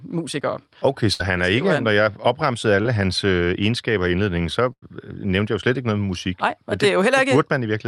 musikere. Okay, så han er ikke, han. når jeg opremsede alle hans øh, egenskaber i indledningen, så øh, nævnte jeg jo slet ikke noget med musik. Nej, og det, det er jo heller ikke... Det burde man i virkeligheden.